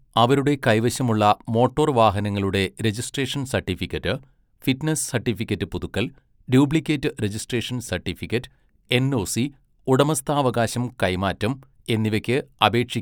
അവരുടെ കൈവശമുള്ള മോട്ടോർ വാഹനങ്ങളുടെ രജിസ്ട്രേഷൻ സട്ടിഫിക്കറ്റ്, ഫിറ്റ്നസ് സട്ടിഫിക്കറ്റ് പുതുക്കൽ, ഡ്യൂപ്ലിക്കേറ്റ് രജിസ്ട്രേഷൻ സട്ടിഫിക്കറ്റ്, എൻഒസി, ഉടമസ്ഥാവകാശം കൈമാറ്റം എന്നിവയ്ക്ക് അപേക്ഷിക്കാൻ